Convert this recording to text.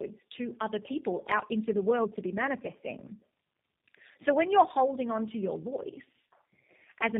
to other people, out into the world to be manifesting. So when you're holding on to your voice, as a